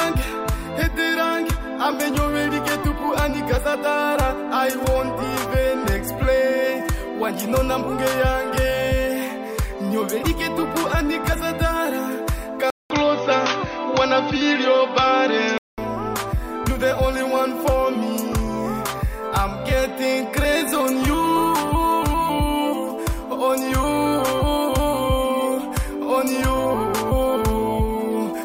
Amenyo relike tupu andikasatara I won't even explain na mbunge yange ready, nyovelike tupu andikasatara Come closer, wanna feel your body You're the only one for me I'm getting crazy on you